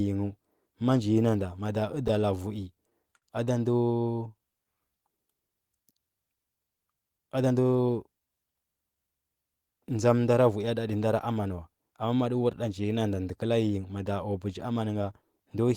yiyinghe ma nji nyi na nɗa mada ku ɗala vui a da ndo-ada ndo dzam ndara vui ndati nɗara amanə wa amma mma, a wur nda nja nyi nan ɗa ndə kəla yiyinghə mada, a ku bəji amanə nga ndo